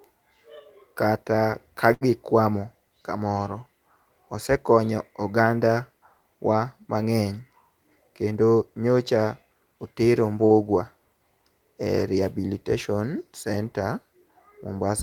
kata ka gikwamo kamoro. Osekonyo ogandawa mang'eny kendo nyocha otero Mbugua, e rehabilitation center Mombasa